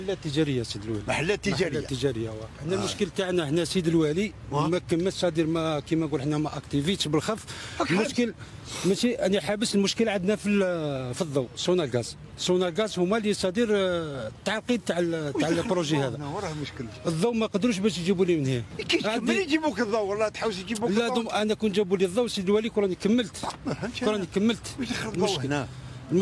محلات تجاريه سيد الوالي محلات تجاريه محلات تجاريه حنا آه. المشكل تاعنا هنا سيد الوالي آه. ما كملش غادي ما كيما نقول حنا ما اكتيفيتش بالخف المشكل ماشي انا حابس المشكل عندنا في في الضوء سونا غاز سونا غاز هما اللي صادير التعقيد تاع تاع البروجي هذا وراه مشكل الضوء ما قدروش باش يجيبوا لي من هنا كي يجيبوك الضوء والله تحوس يجيبوك لا انا كون جابوا لي الضوء سيدي الوالي كون راني كملت أه، كون راني كملت المشكل